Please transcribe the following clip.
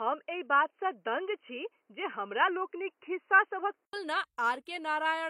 हम एहि बातसँ दङ्ग छी जे हमरा लोकनिक खिस्सा सभक तुलना आर.के. नारायणक